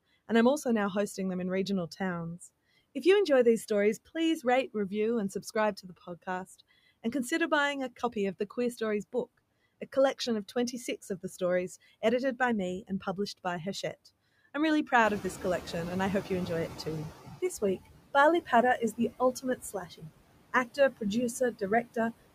and I'm also now hosting them in regional towns. If you enjoy these stories, please rate, review, and subscribe to the podcast, and consider buying a copy of the Queer Stories book, a collection of 26 of the stories edited by me and published by Hachette. I'm really proud of this collection, and I hope you enjoy it too. This week, Bali Padda is the ultimate slashie actor, producer, director,